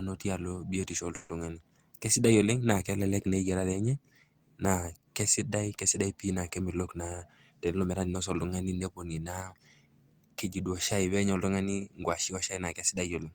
tialo biotisho oltungani, kesidai oleng na kelelek na eyiarare enye na kesidai pii tenilo metaaneponie shai ,ngwashe oshai na kesidai oleng